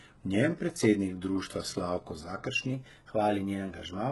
V njem predsednik društva Slavko Zakeršnik hvali njen angažma